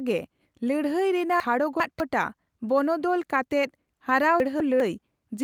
ᱞᱟᱹᱲᱦᱟᱹᱭ ᱨᱮᱱᱟᱜ ᱴᱷᱟᱲᱚᱜᱚᱴᱟ ᱵᱚᱱᱚᱫᱚᱞ ᱠᱟᱛᱮᱫ ᱦᱟᱨᱟᱣ ᱞᱟᱹᱲᱦᱟᱹᱭ